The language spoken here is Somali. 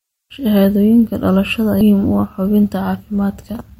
Shahaadooyinka dhalashada muhiim u ah hubinta caafimaadka.